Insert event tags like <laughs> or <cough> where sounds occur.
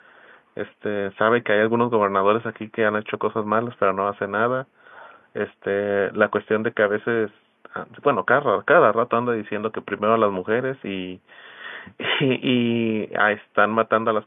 este, sabe que hay algunos gobernadores aquí que han hecho cosas malas, pero no hace nada, este, la cuestión de que a veces, ah, bueno, cada, cada rato anda diciendo que primero las mujeres y, <laughs> y, y, ah, están matando a las